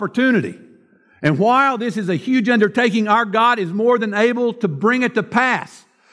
opportunity. And while this is a huge undertaking, our God is more than able to bring it to pass.